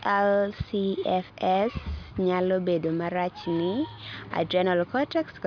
VLCFAs nyalo bedo marachni adrenal cortex